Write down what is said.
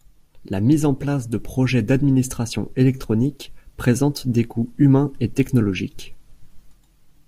La mise en place de projets d'administration électronique présente des coûts humains et technologiques.